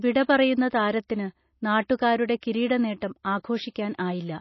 വിടപറയുന്ന താരത്തിന് നാട്ടുകാരുടെ കിരീട നേട്ടം ആഘോഷിക്കാൻ ആയില്ല